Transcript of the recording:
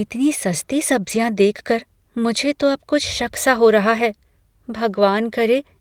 इतनी सस्ती सब्ज़ियाँ देखकर मुझे तो अब कुछ शक सा हो रहा है, भगवान करे